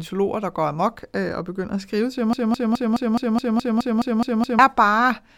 ornitologer, der går amok øh, og begynder at skrive til mig. er bare... Øh,